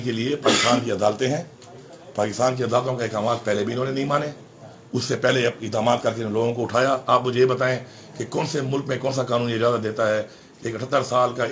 के लिए पाकिस्तान की अदालतें हैं पाकिस्तान की अदालतों का अहकाम पहले भी इन्होंने नहीं माने उससे पहले इकदाम करके लोगों को उठाया आप मुझे ये बताएं कि कौन से मुल्क में कौन सा कानून इजाज़त देता है एक अठहत्तर साल का